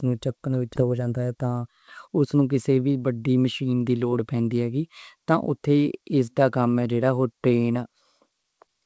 نوں چکّن وچ نہیں ہوندا، تاں اس نوں کسے وی وڈی مشین دی لوڑ پہندی ہے۔ تاں اتھے اس دا کم ہوندا جیہڑا